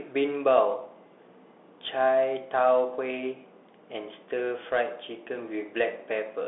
Bean Bao Chai Tow Kway and Stir Fried Chicken with Black Pepper